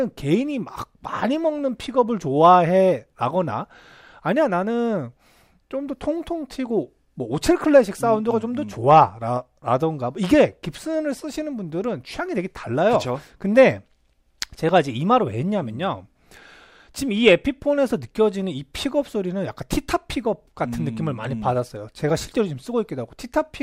개인이 막 많이 먹는 픽업을 좋아해라거나 아니야 나는 좀 더 통통 튀고 뭐 오첼 클래식 사운드가 음, 좀더 음, 음. 좋아라 라던가 이게 깁슨을 쓰시는 분들은 취향이 되게 달라요. 그쵸? 근데 제가 이제 이 말을 왜 했냐면요. 지금 이 에피폰에서 느껴지는 이 픽업 소리는 약간 티타 픽업 같은 음, 느낌을 많이 음. 받았어요. 제가 실제로 지금 쓰고 있기도 하고 티타